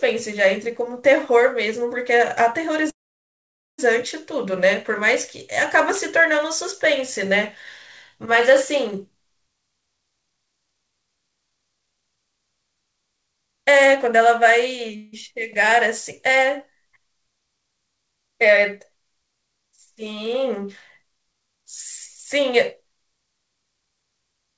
suspense, já entra como terror mesmo, porque é aterrorizante tudo, né? Por mais que acaba se tornando um suspense, né? Mas assim, é, quando ela vai chegar assim. É, é, sim. Sim,